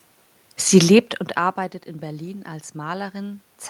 Sie lebt und arbeitet in Berlin als Malerin,